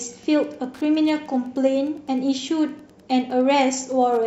filed a criminal complaint and issued an arrest warrant